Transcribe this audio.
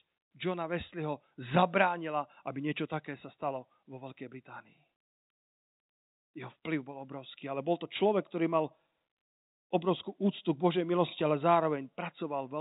Johna Wesleyho zabránila, aby niečo také sa stalo vo Veľkej Británii. Jeho vplyv bol obrovský, ale bol to človek, ktorý mal obrovskú úctu k Božej milosti, ale zároveň pracoval